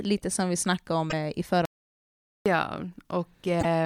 lite som vi snackade om eh, i förra Ja, och eh,